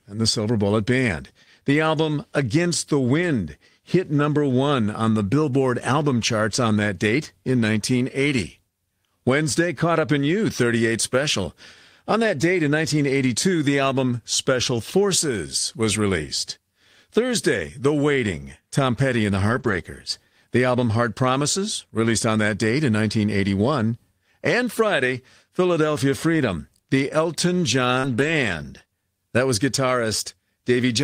and the Silver Bullet Band. The album Against the Wind hit number one on the Billboard album charts on that date in 1980. Wednesday Caught Up in You 38 Special. On that date in 1982, the album Special Forces was released. Thursday, The Waiting, Tom Petty and the Heartbreakers. The album Hard Promises, released on that date in 1981. And Friday, Philadelphia Freedom the Elton John Band. That was guitarist Davey